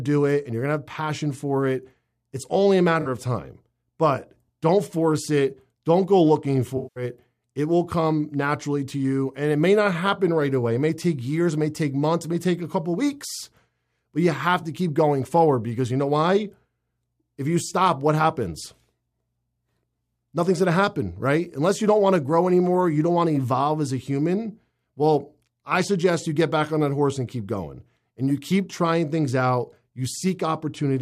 do it, and you're going to have passion for it it's only a matter of time. But don't force it. Don't go looking for it. It will come naturally to you. And it may not happen right away. It may take years, it may take months, it may take a couple weeks. But you have to keep going forward because you know why? If you stop, what happens? Nothing's going to happen, right? Unless you don't want to grow anymore, you don't want to evolve as a human. Well, I suggest you get back on that horse and keep going. And you keep trying things out you seek opportunities,